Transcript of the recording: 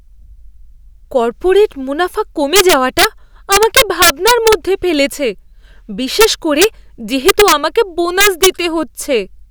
Corporate মুনাফা কমে যাওয়াটা আমাকে ভাবনার মধ্যে ফেলেছে, বিশেষ করে যেহেতু আমাকে বোনাস দিতে হচ্ছে।